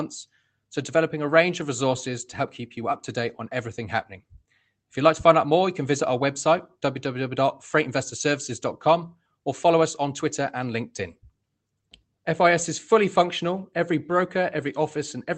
months, so developing a range of resources to help keep you up to date on everything happening. If you'd like to find out more, you can visit our website, www.freightinvestorservices.com, or follow us on Twitter and LinkedIn. FIS is fully functional. Every broker, every office, and every